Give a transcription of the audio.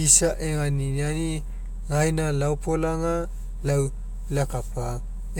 isa ega niniani gaina laopolaga lau lakapa